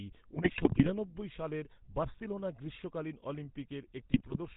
উনিশশো বিরানব্বই সালের বার্সেলোনা গ্রীষ্মকালীন অলিম্পিকের একটি প্রদর্শনী